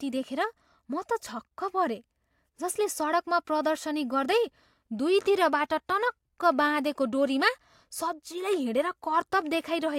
देखेर म त छक्क परेँ जसले सडकमा प्रदर्शनी गर्दै दुईतिरबाट टनक्क बाँधेको डोरीमा सजिलै हिँडेर कर्तब देखाइरहेकी